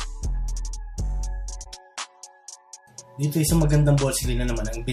Dito isang magandang ball screen na naman ang